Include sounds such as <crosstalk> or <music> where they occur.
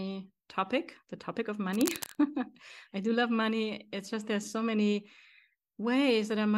money topic, the topic of money. <laughs> I do love money. It's just there's so many ways that our